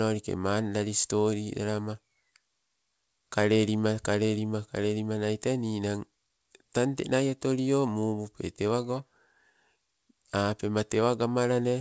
namanolike mandali stoli lalama, kalelima, kalelima, kalelima nai te ninang, tang tenia otolio mubupe tewago, apema tewa gamalane